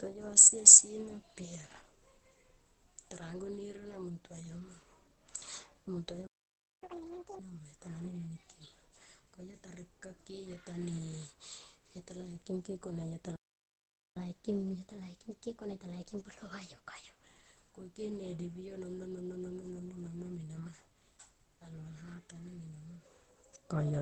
pe tarangu nir ena. Mun tua yo ma. mun tua yo nga mene nga ngke nama yo ta nani mene ke ko yo ta rip ka ke yo ta ne laikim yo ta ne laikim ke kona yo ta laikim. yo ta laikim ken kona yo ta rip ka ke yo koyu. Ko ike ne devi yo nom nom nom ena ma do hat aning ena ma koyu